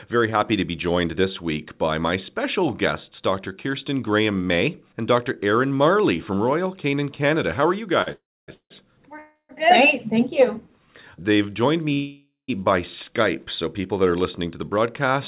very happy to be joined this week by my special guests, Dr. Kirsten Graham May and Dr. Aaron Marley from Royal Canin Canada. How are you guys? We're good. Great, thank you. They've joined me by Skype. So people that are listening to the broadcast